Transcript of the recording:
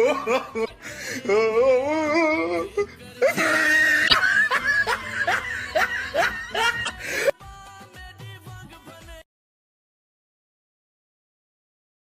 no.